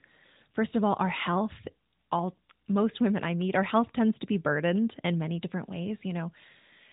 First of all, our health, all most women I meet, our health tends to be burdened in many different ways, you know,